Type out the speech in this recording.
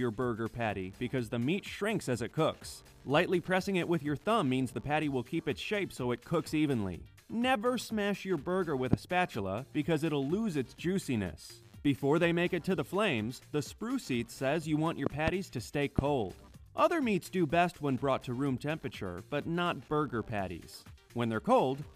your burger patty because the meat shrinks as it cooks. Lightly pressing it with your thumb means the patty will keep its shape so it cooks evenly. Never smash your burger with a spatula because it'll lose its juiciness. Before they make it to the flames, the Spruce Eats says you want your patties to stay cold. Other meats do best when brought to room temperature, but not burger patties. When they're cold,